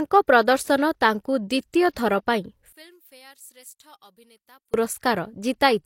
ତାଙ୍କ ପ୍ରଦର୍ଶନ ତାଙ୍କୁ ଦ୍ୱିତୀୟ ଥର ପାଇଁ ଫିଲ୍ମଫେୟାର୍‌ ଶ୍ରେଷ୍ଠ ଅଭିନେତା ପୁରସ୍କାର ଜିତାଇଥିଲା